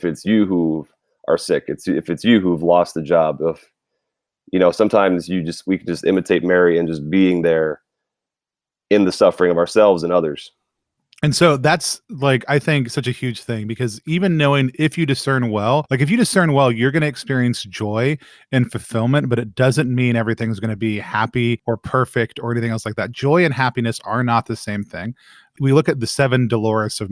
it's you who are sick, it's if it's you who've lost the job. If you know, sometimes you just we can just imitate Mary and just being there in the suffering of ourselves and others. And so that's like, I think, such a huge thing because even knowing if you discern well, like if you discern well, you're going to experience joy and fulfillment, but it doesn't mean everything's going to be happy or perfect or anything else like that. Joy and happiness are not the same thing we look at the seven Dolors of